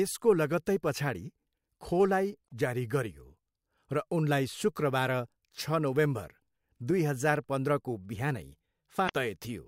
त्यसको लगत्तै पछाडि, खोलाई जारी गरियो र उनलाई शुक्रबार, छ नोभेम्बर, दुई हजार पन्ध्रको बिहानै फाँसी तय थियो।